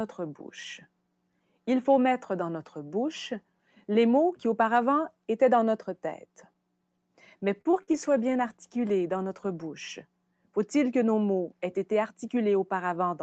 notre bouche. Il faut mettre dans notre bouche les mots qui auparavant étaient dans notre tête. Mais pour qu'ils soient bien articulés dans notre bouche, faut-il que nos mots aient été articulés auparavant dans